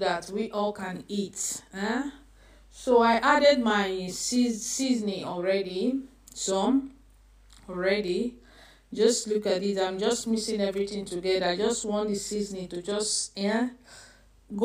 that we all can eat eh? so i added my seasoning already some already just look at it i'm just mixing everything together i just want the seasoning to just yeah